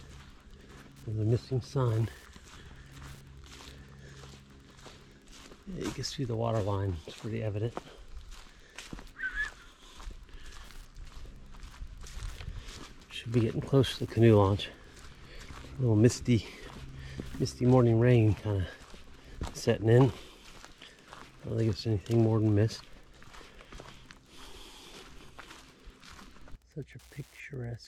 There's a missing sign. you can see the water line, it's pretty evident. Should be getting close to the canoe launch. A little misty misty morning rain kind of setting in. I don't think it's anything more than mist. Such a picturesque